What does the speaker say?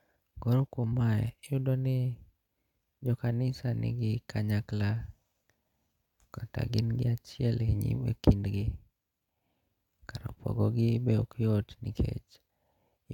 Koro kuom mae, iyudo ni jokanisa nigi kanyakla kata gin gi achiel e nyim e kindgi. Kar pogo gi be ok yot nikech